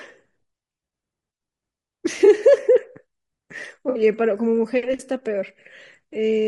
Oye, pero como mujer está peor. Eh,